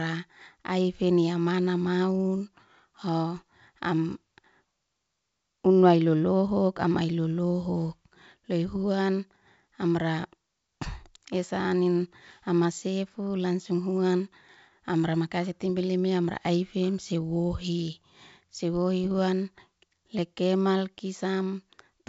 aife ni amana maun'ho am umnai lolohuk am ai lolohuk, loy huan amr esa anin ama sefu langsung hua mra makaife sitimbil leme'am amra ai feem si wohi. si wohi huan lekemal kisam tu